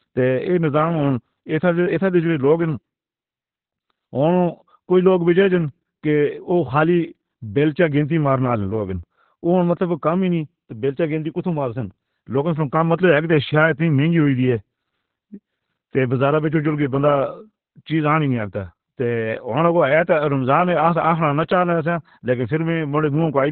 ہی نہیں۔ کے بندہ چیز آنے ہی نہیں آتا تے اوہ آیا تھا رمضان لیکن پھر